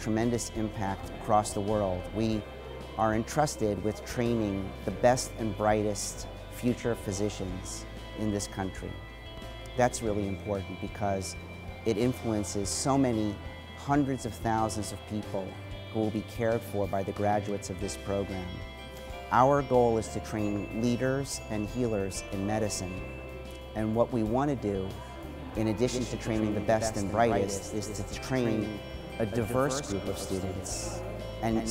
tremendous impact across the world. We are entrusted with training the best and brightest future physicians in this country. That's really important because it influences so many hundreds of thousands of people who will be cared for by the graduates of this program. Our goal is to train leaders and healers in medicine. And what we want to do in addition to training the best and brightest, is to train a diverse group of students. And